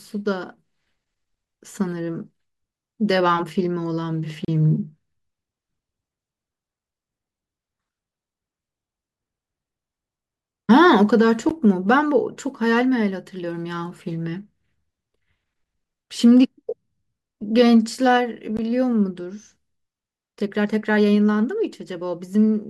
da sanırım devam filmi olan bir film. Ha, o kadar çok mu? Ben bu çok hayal meyal hatırlıyorum ya o filmi. Şimdi gençler biliyor mudur? Tekrar tekrar yayınlandı mı hiç acaba? o? Bizim